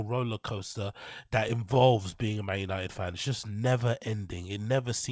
roller coaster that involves being a Man United fan. It's just never ending. It never seems